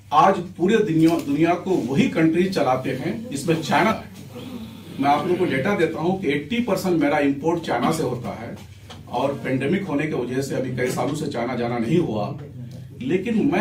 आज पूरे दुनिया दुनिया को वही कंट्री चलाते हैं जिसमें चाइना है मैं आप लोगों को डेटा देता हूं कि 80 परसेंट मेरा इंपोर्ट चाइना से होता है और पेंडेमिक होने की वजह से अभी कई सालों से चाइना जाना नहीं हुआ लेकिन मैं